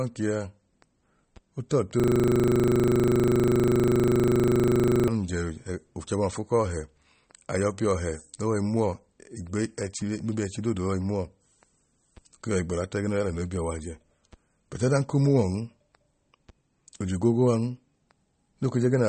t'ubanki a otọọtoo ya nun jo chabọ mafu k'ọhẹ ayọ piọhẹ no yọi muwọ igbei ẹchi maybe ẹchi doodu oyọi muwọ oke yọi gbẹlat'ẹẹgẹ noi yalẹ noi biyọ w'ajẹ but odan ko muwọn ojigogoan no ke jẹgẹ naa